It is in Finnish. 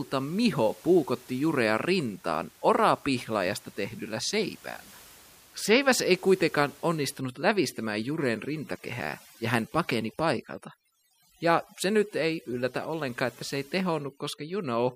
Miho puukotti Jurea rintaan orapihlaajasta tehdyllä seipäällä. Seiväs ei kuitenkaan onnistunut lävistämään Jureen rintakehää, ja hän pakeni paikalta – ja se nyt ei yllätä ollenkaan, että se ei tehonnut, koska you know,